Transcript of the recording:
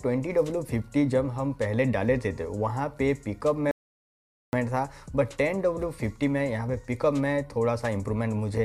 twenty जब हम हम पहले डाले थे, थे तो वहाँ पे पिकअप में इंप्रूवमेंट था बट टेन डब्ल्यू फिफ्टी में यहाँ पे पिकअप में थोड़ा सा इंप्रूवमेंट मुझे